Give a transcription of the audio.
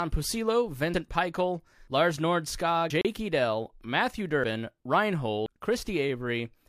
Pusilo, Vincent Peichel, Lars Nordskog, Jake Edel, Matthew Durbin, Reinhold, Christy Avery,